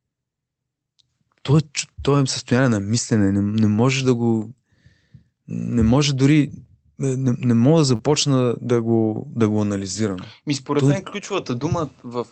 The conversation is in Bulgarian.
то е, то е състояние на мислене. Не, не може да го... Не може дори... Е, не, не мога да започна да го, да го анализирам. Ми според мен той... ключовата дума в